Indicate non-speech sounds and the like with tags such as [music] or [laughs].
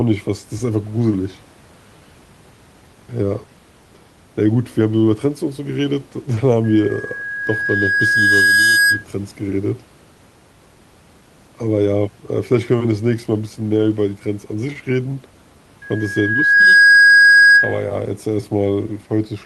nicht, was. Das ist einfach gruselig. Ja. Na gut, wir haben so über Trends und so geredet. [laughs] Dann haben wir doch dann noch ein bisschen über so negative Trends geredet. Aber ja, äh, vielleicht können wir das nächste Mal ein bisschen mehr über die Trends an sich reden. Ich fand das sehr lustig. Aber ja, jetzt erstmal für heute